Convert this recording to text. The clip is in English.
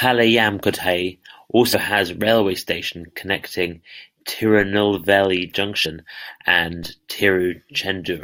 Palayamkottai also has a railway station connecting Tirunelveli Junction and Tiruchendur.